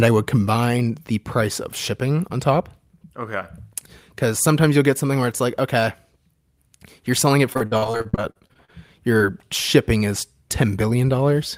I would combine the price of shipping on top. Okay. Because sometimes you'll get something where it's like, okay, you're selling it for a dollar, but your shipping is $10 billion.